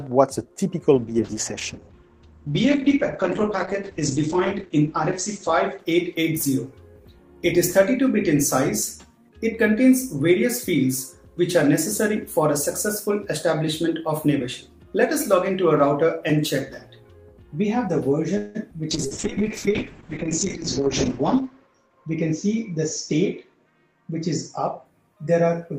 what's a typical BFD session? BFD control packet is defined in RFC 5880. It is 32-bit in size. It contains various fields which are necessary for a successful establishment of neighborship. Let us log into a router and check that we have the version which is a 3-bit field we can see it is version 1 we can see the state which is up there are